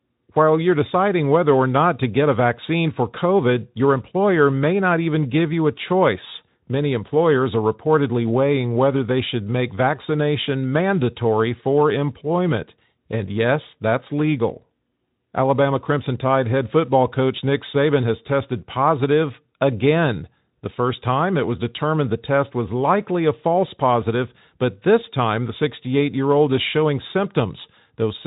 While you're deciding whether or not to get a vaccine for COVID, your employer may not even give you a choice. Many employers are reportedly weighing whether they should make vaccination mandatory for employment. And yes, that's legal. Alabama Crimson Tide head football coach Nick Saban has tested positive again. The first time, it was determined the test was likely a false positive, but this time the 68 year old is showing symptoms. Those